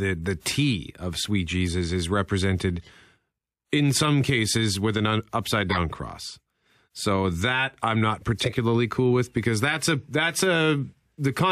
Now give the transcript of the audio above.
The the T of sweet Jesus is represented in some cases with an un, upside down cross. So that I'm not particularly cool with because that's a that's a the